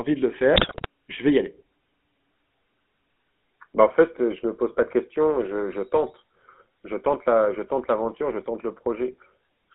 envie de le faire, je vais y aller bah, En fait, je ne me pose pas de questions, je, je tente. Je tente l'aventure, je, tente le projet. Ce